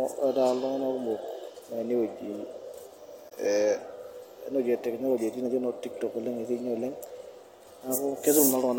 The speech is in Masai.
ore taata iltung'anak kumok naa enewueji eh enewoji e technology etii naijo inoo tiktok oleng etii inye oleng neeku ketum naa iltung'anak